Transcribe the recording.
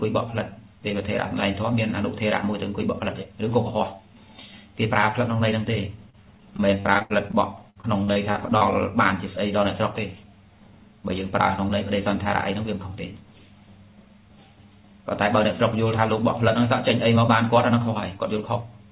គួយបក់ផ្លិតពេលប្រធារៈសំដែងធម៌មានអនុធារៈមួយទៅគួយបក់ផ្លិតឬក៏កុហកគេប្រើផ្លិតក្នុងន័យហ្នឹងទេមិនមែនប្រើផ្លិតបក់ក្នុងន័យថាផ្ដាល់បានជាស្អីដល់អ្នកស្រុកទេបើយើងប្រើក្នុងន័យបដិសន្ធារៈអីហ្នឹងវាមិនខុសទេប៉ុន្តែបើអ្នកស្រុកយល់ថាលោកបក់ផ្លិតហ្នឹងសាក់ចេញអីមកបានគាត់អាហ្នឹងខុសហើយគាត់យល់ខុស